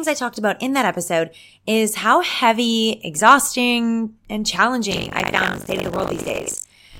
I talked about in that episode is how heavy, exhausting, and challenging I found the state of the world these days.